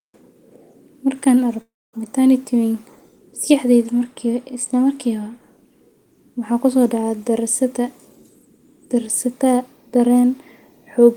Marka aad aragto maternity wing, maskaxdaadu waxay isla markiiba ku soo darsataa dareen xooggan